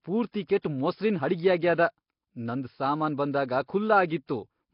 ಪೂರ್ತಿ ಕೆಟ್ಟ್ ಮೊಸ್ರಿನ್ ಹಡಿಗ್ಯಾಗ್ಯಾದ. ನಂದ್ ಸಾಮಾನ್ ಬಂದಾಗ ಖುಲ್ಲಾ ಆಗಿತ್ತು